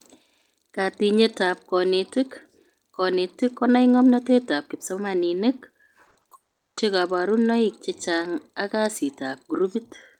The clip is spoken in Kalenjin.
Katinyetab konetik:Konetik konai ngomnatetab kipsomanink, kabarunoik chechang ak kasitab grupit